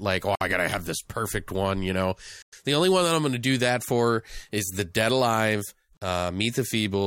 like, oh, I gotta have this perfect one. You know, the only one that I'm going to do that for is the Dead Alive, uh, Meet the Feebles,